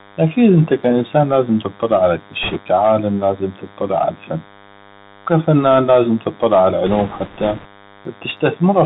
اكيد انته ك انسان لازم تتطلع على كل شي ك عالم لازم تتطلع عالفن وك فنان لازم تتطلع عالعلوم حته تستثمره